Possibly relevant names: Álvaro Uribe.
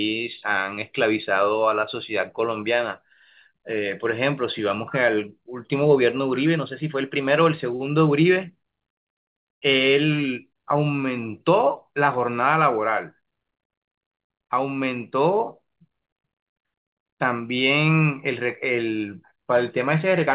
país han esclavizado a la sociedad colombiana. Eh, por ejemplo, si vamos al último gobierno de Uribe, no sé si fue el primero o el segundo de Uribe, él aumentó la jornada laboral, aumentó también el, re- el- para el tema ese de recargo